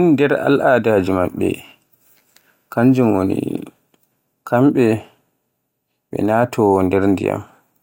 nder al'adaaji maɓɓe kanjum woni, kamɓe ɓe naato nder ndiyam,